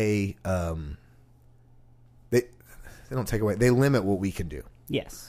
away. Um, they they don't take away. They limit what we can do. Yes.